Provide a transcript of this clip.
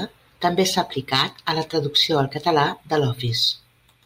també s'ha aplicat a la traducció al català de l'Office.